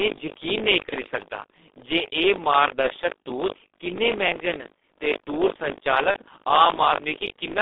में जकीन नेईं करी सकदा जे एह् मार्गदर्शत टूर किन्ने मैंह्गे न ते टूर संचालक आम आदमी गी किन्ना